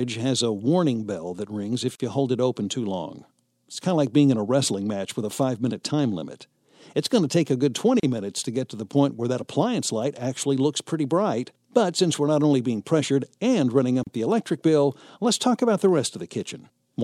has a warning bell that rings if you hold it open too long. It's kind of like being in a wrestling match with a five minute time limit. It's going to take a good 20 minutes to get to the point where that appliance light actually looks pretty bright. But since we're not only being pressured and running up the electric bill, let's talk about the rest of the kitchen.